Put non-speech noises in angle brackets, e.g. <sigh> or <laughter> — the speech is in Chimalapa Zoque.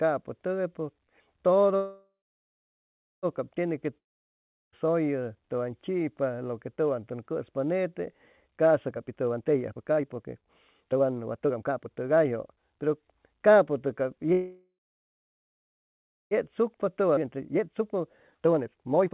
caputʉgay todo tine que yacʉsʉyʉ tʉwan chipa lo que tʉwan tʉn cʉspa nete ca'sa ca pi tʉwan tejiajpa caji porque tʉwan a tʉgam capʉ tʉgayjʉ pero capʉtʉg cap yechsucpa tʉwan yacti <hesitation> yechsucpa tʉwan net mʉypa